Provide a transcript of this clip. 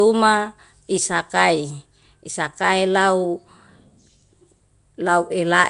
niluma isakai isakai lau elae.